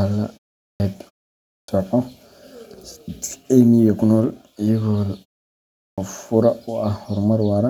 la haybsooco ee miyiga ku nool, iyaga oo fure u ah horumar waara,